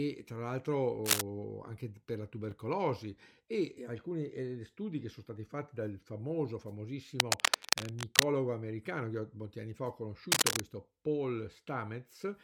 e tra l'altro oh, anche per la tubercolosi e alcuni eh, studi che sono stati fatti dal famoso, famosissimo eh, micologo americano che molti anni fa ho conosciuto, questo Paul Stamets,